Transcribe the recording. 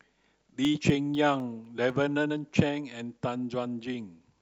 Lee Cheng Yan Lavender Chang and Tan Chuan Jin